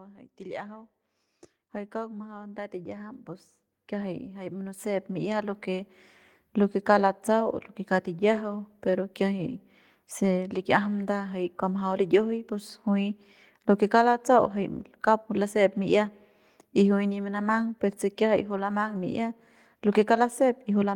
jay til'iajau jay kauk majau nda tiyiajam pus jay kiajay jay munusep mi'ia lo que lo que kauk latsa'au lo que kauk tiyiajau pero kiajay se lik'iajam nda jay kua majau liyajau pues juy lo que kauk latsa'au jay kauk pu lasep mi'ia y jui nip manamang per se kiajay juy lamang mi'ia lo que kauk lasep y juy